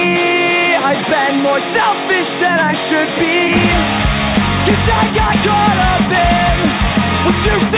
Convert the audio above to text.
I've been more selfish than I should be Cause I got caught up in What you